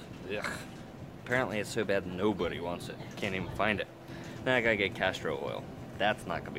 Ugh. Apparently it's so bad nobody wants it. Can't even find it. Now I gotta get castor oil. That's not gonna be